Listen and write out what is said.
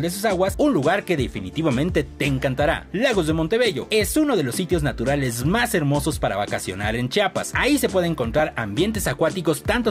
de sus aguas, un lugar que definitivamente te encantará. Lagos de Montebello es uno de los sitios naturales más hermosos para vacacionar en Chiapas. Ahí se puede encontrar ambientes acuáticos tanto